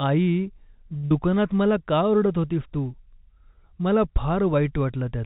आई! दुकानात मला का ओरडत होतीस तू, मला फार वाईट वाटलं